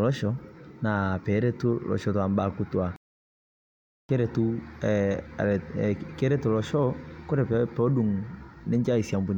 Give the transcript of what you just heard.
kore puudung